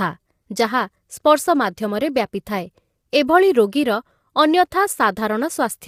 ଘାଆ, ଯାହା ସ୍ପର୍ଶ ମାଧ୍ୟମରେ ବ୍ୟାପିଥାଏ, ଏ ଭଳି ରୋଗୀର ଅନ୍ୟଥା ସାଧାରଣ ସ୍ୱାସ୍ଥ୍ୟ